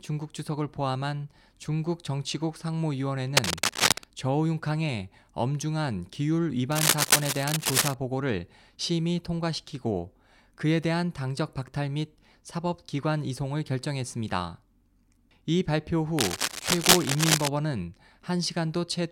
중국 주석을 포함한 중국 정치국 상무위원회는 저우융캉의 엄중한 기율 위반 사건에 대한 조사 보고를 심의 통과시키고 그에 대한 당적 박탈 및 사법기관 이송을 결정했습니다. 이 발표 후 최고인민법원은 한시간도채